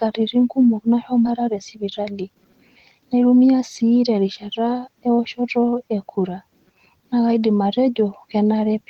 nkatitin kumokm nashomo embaata te sipitali, naitumia sii te rishata eoshoto ekura. Naa kaidim atejo, kenare